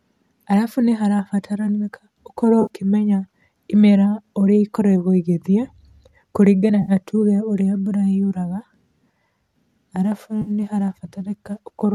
Arabu, nĩ harabataranĩka ũkorwo ũkĩmenya imera ũrĩa ikoragwo igĩthiĩ, kũringana na tuge ũrĩa mbũra yũraga. Arabu, nĩ harabatarĩka ũkorwo